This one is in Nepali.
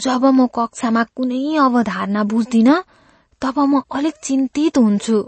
जब म कक्षामा कुनै अवधारणा बुझ्दिनँ तब म अलिक चिन्तित हुन्छु।